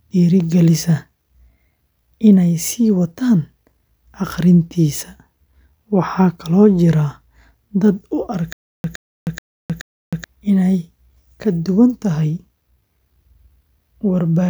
dhiirrigelisa inay sii wataan akhrintiisa. Waxaa kaloo jira dad u arka inay ka duwan tahay warbaahinta